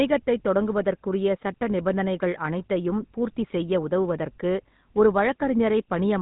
வணிகத்தைத் தொடங்குவதற்குரிய சட்ட நிபந்தனைகள் அனைத்தையும் பூர்த்திசெய்ய உதவுவதற்கு ஒரு வழக்கறிஞரைப்